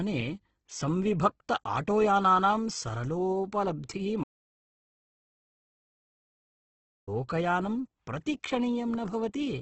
संविभक्तआटोयानानां सरलोपलब्धिः लोकयानं प्रतीक्षणीयं न भवति।